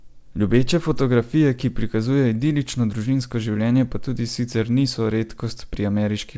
Ljubeče fotografije, ki prikazujejo idilično družinsko življenje pa tudi sicer niso redkost pri ameriški